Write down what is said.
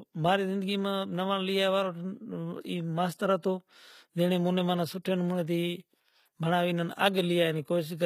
مارا زندگی ما نوا لئیے ور ای ماستر ھتو جنے منھے مارا سوٹھے نمرو تھی بھنڑاوین آگل لئیا رانی کوشش